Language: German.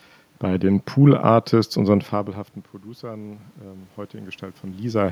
bei den Pool Artists, unseren fabelhaften Producern, ähm, heute in Gestalt von Lisa